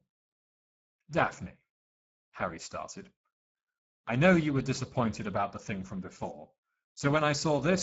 Daphne, Harry started. I know you were disappointed about the thing from before, so when I saw